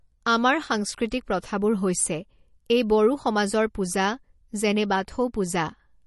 আমাৰ সাংস্কৃতিক প্ৰথাবোৰ হৈছে এই বড়ো সমাজৰ পূজা যেনে বাথৌ পূজা